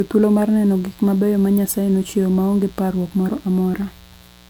thuolo mar neno gik mabeyo ma Nyasaye nochueyo ma onge parruok moro amora.